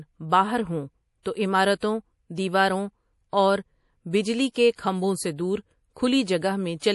باہر ہوں توعمارتوں ، دیواروں اور بجلی کے کھمبوں سے دور کھلی جگہ میں چلے